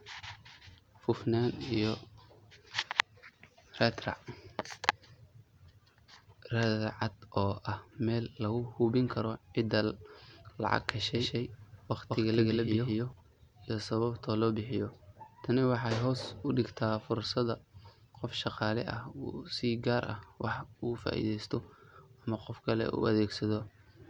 hufnaan iyo raad-raac cad oo ah meel lagu hubin karo cidda lacag heshay, waqtiga la bixiyay iyo sababta loo bixiyay. Tani waxay hoos u dhigtaa fursadda qof shaqaale ah uu si gaar ah wax uga faa'iideysto ama qof kale u adeegsado